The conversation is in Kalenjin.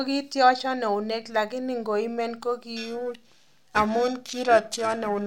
kokityochon eunek lakini ngoimen kokiuu amun kiroyton eunek